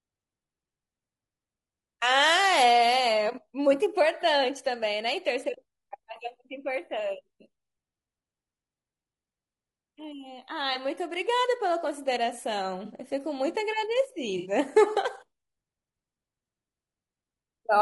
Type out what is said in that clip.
Ah, é. Muito importante também, né? Em terceiro lugar, é muito importante. É. Ai, muito obrigada pela consideração. Eu fico muito agradecida.